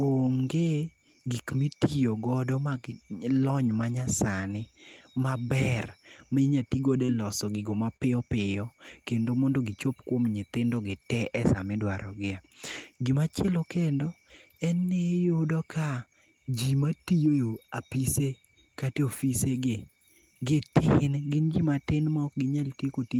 onge gik mitiyogodo mag lony manyasani maber ma inyalo ti godo eloso gigo mapiyo piyo kendo mondo gichop kuom nyithindogi te esa midwarogiye. Gima chielo kendo en ni iyudo ka ji matiyo e apise kata e ofisegi, gin ji matin maok ginyal tieko